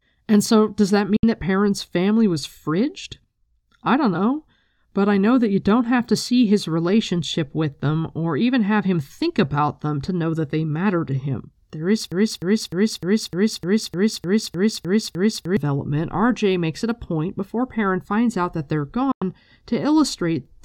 And so, does that mean that Perrin's family was fridged? I don't know, but I know that you don't have to see his relationship with them or even have him think about them to know that they matter to him. There is development, RJ makes it a point before Perrin finds out that they're gone to illustrate